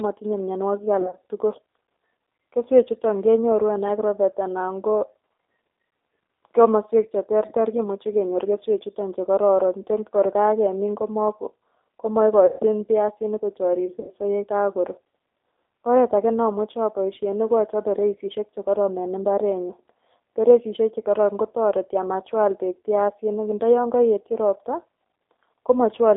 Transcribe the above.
chemotinye mianwokik alak tugul, keswechuto kenyoru en Agrovert anan ko komoswek cheterter kimuche kenyor keswechuto chekororon tor kakemin komoikochin piasinik kochorireso yekokurut. Oret ake neamuche aboisien ko achop bereisiek chekoron en mbarenyun ,bereisiek chukoron kotoreti amachwal beek piasinik, ndoyon koetyi ropta komochwole